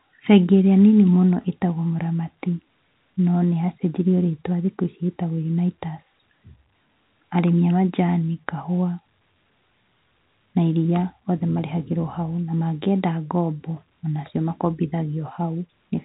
Bengi ĩrĩa nini mũno ĩtagwo Mũramati, no nĩ yacenjirio rĩtwa thikũ ici ĩtagwo Unaitas, arĩmi a manjani, kahũa, na iria, othe marĩhagĩrwo hau na mangĩenda ngombo, o nacio makombithagio hau nĩ